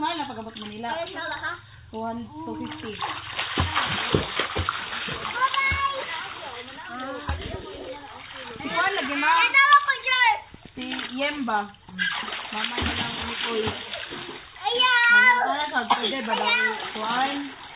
mahal na pagabot Manila. Ay, sa ha? 1 250. lagi ma. Natawa ko dyan. Si Yemba. Mama na lang ni Koy. Ayaw. Mama na ba daw kuhan?